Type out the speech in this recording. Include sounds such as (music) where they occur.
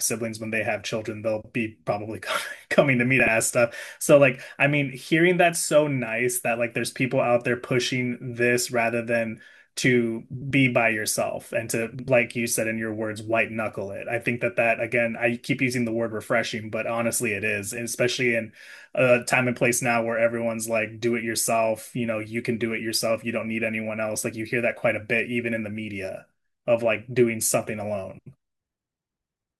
siblings when they have children, they'll be probably (laughs) coming to me to ask stuff. So like I mean hearing that's so nice that like there's people out there pushing this rather than to be by yourself and to like you said in your words white knuckle it. I think that that again I keep using the word refreshing but honestly it is and especially in a time and place now where everyone's like do it yourself, you know, you can do it yourself, you don't need anyone else. Like you hear that quite a bit even in the media of like doing something alone.